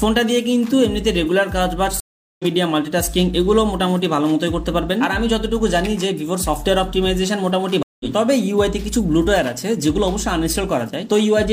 ফোনটা দিয়ে কিন্তু এমনিতে রেগুলার কাজবাজ মিডিয়া মাল্টিটাস্কিং এগুলো মোটামুটি ভালো মতোই করতে পারবেন আর আমি যতটুকু জানি যে ভিভোর সফটওয়্যার অপটিমাইজেশন মোটামুটি তবে তে কিছু ব্লুটোয়ার আছে যেগুলো অবশ্যই আনইনস্টল করা যায় তো ইউআই